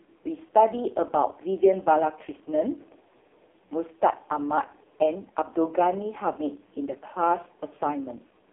we studied about Vivian Balakrishnan Mustaq Ahmad and Abdul Ghani Hamid in the class assignment